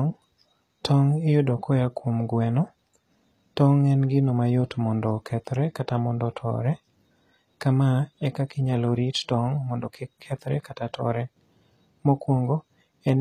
Tong' iyudo koya kuom gweno. Tong' en gino mayot mondo okethore kata mondo otore. Kama e kaka inyalo rit tong' mondo kik kethore, kata kik tore. Mokwongo, en